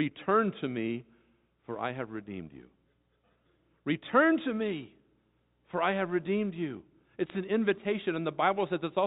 Return to me, for I have redeemed you. Return to me, for I have redeemed you. It's an invitation, and the Bible says it's